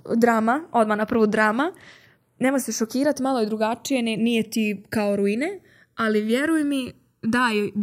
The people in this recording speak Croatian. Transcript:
drama, odmah na prvu drama. Nemoj se šokirati, malo je drugačije, nije ti kao ruine, ali vjeruj mi, daj,